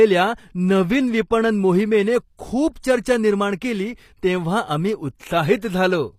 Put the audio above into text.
केलेल्या नवीन विपणन मोहिमेने खूप चर्चा निर्माण केली तेव्हा आम्ही उत्साहित झालो.